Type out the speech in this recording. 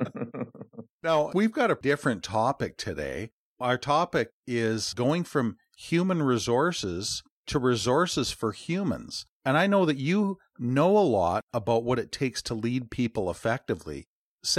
Now, we've got a different topic today. Our topic is going from human resources to resources for humans. And I know that you know a lot about what it takes to lead people effectively.